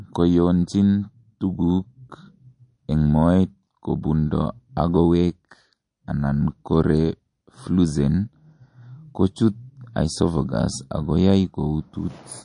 koyonchin tuguk en moet kobundo agowek, anan korefluxen, kochut oesophagus akoyai koutut